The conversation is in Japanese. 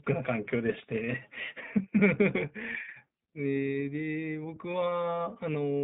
クな環境でして。で、で、僕は、あの、